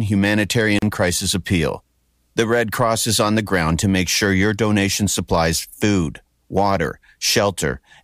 Humanitarian Crisis Appeal. The Red Cross is on the ground to make sure your donation supplies food, water, shelter,